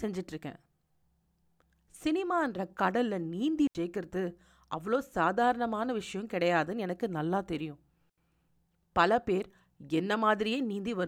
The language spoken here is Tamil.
செஞ்சிட்ருக்கேன் சினிமான்ற கடலில் நீந்தி ஜெயிக்கிறது அவ்வளோ சாதாரணமான விஷயம் கிடையாதுன்னு எனக்கு நல்லா தெரியும் பல பேர் என்ன மாதிரியே நீந்தி